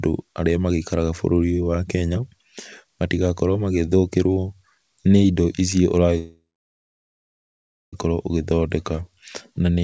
andũ arĩa magĩikĩraga bũrũrĩ ũyũ wa Kenya matĩgakorwo magĩthũkĩrwo nĩ indo ici ũragĩkorwo ũgĩthondeka nĩ